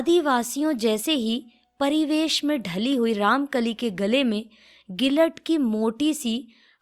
आदिवासियों जैसे ही परिवेश में ढली हुई रामकली के गले में गिलट की मोटी सी